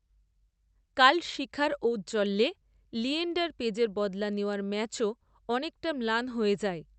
কাল শিখার, ঔজ্জ্বল্যে, লিয়েণ্ডার পেজের বদলা নেওয়ার ম্যাচও, অনেকটা ম্লান হয়ে যায়